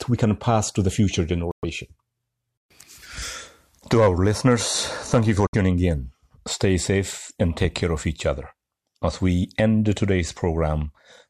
we can pass to the future generation. To our listeners, thank you for tuning in. Stay safe and take care of each other. As we end today's program,